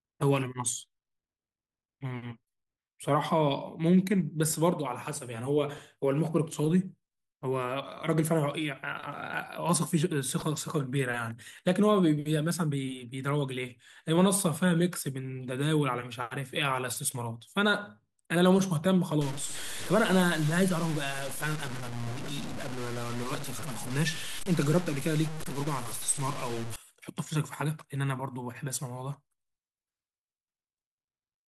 هو اللي بنص بصراحة ممكن بس برضه على حسب يعني هو هو المخبر الاقتصادي هو راجل فعلا يعني واثق فيه ثقة ثقة كبيرة يعني لكن هو بي بي- مثلا بي بيدروج ليه؟ هي منصة فيها ميكس من تداول على مش عارف ايه على استثمارات فأنا أنا لو مش مهتم خلاص طب أنا أنا اللي عايز أعرفه بقى فعلا قبل ما ن- قبل ما لو لو الوقت ما ياخدناش أنت جربت قبل كده ليك تجربة على استثمار أو تحط فلوسك في حاجة؟ لأن أنا برضه بحب أسمع الموضوع ده